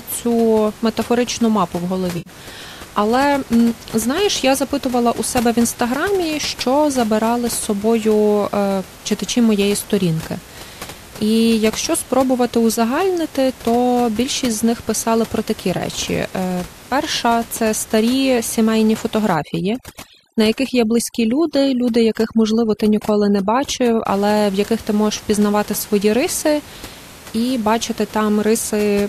цю метафоричну мапу в голові. Але знаєш, я запитувала у себе в інстаграмі, що забирали з собою е, читачі моєї сторінки. І якщо спробувати узагальнити, то більшість з них писали про такі речі. Е, перша це старі сімейні фотографії, на яких є близькі люди, люди, яких, можливо, ти ніколи не бачив, але в яких ти можеш впізнавати свої риси і бачити там риси